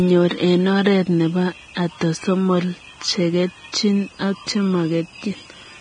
kenyor eng oreet nepo atosomol cheketchin ak chemaketchin.